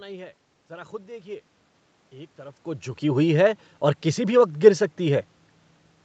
बनाई है, ज़रा खुद देखिए एक तरफ को झुकी हुई है और किसी भी वक्त गिर सकती है।